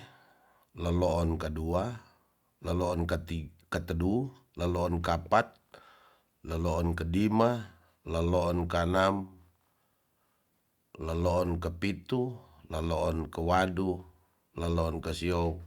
leloon kadua leloon ke tedu leloon kapat leloon kedima leloon kanam leloon kepitu leloon ke wadu leoon ke sio